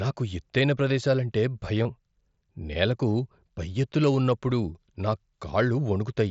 నాకు ఎత్తైన ప్రదేశాలంటే భయం. నేలకు పై ఎత్తులో ఉన్నప్పుడు నా కాళ్ళు వణుకుతాయి,